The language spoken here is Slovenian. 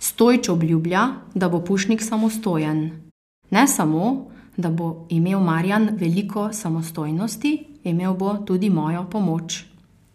Stojić obljublja, da bo Pušnik samostojen: 'Ne samo, da bo imel Marijan veliko samostojnosti, imel bo tudi mojo pomoč.